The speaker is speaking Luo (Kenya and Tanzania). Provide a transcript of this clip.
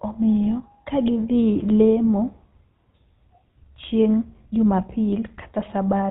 omiyo kagidhi lemo chieng' jumapil kata sabato